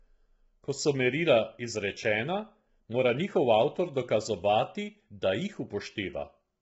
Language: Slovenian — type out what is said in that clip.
Ko so merila izrečena, mora njihov avtor dokazovati, da jih upošteva.